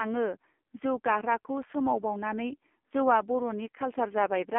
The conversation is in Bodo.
थाङो जौ गाहृाखौ सोमावबावनानै जौवा बर'नि कालसार जाबायब्रा.